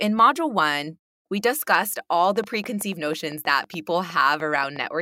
in module one, we discussed all the preconceived notions that people have around